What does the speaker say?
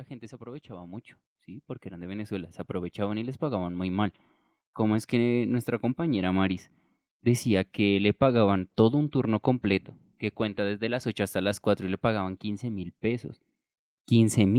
gente se aprovechaba mucho, ¿sí? Porque eran de Venezuela, se aprovechaban y les pagaban muy mal. Como es que nuestra compañera Maris decía que le pagaban todo un turno completo, que cuenta desde las 8 hasta las 4 y le pagaban 15 mil pesos. 15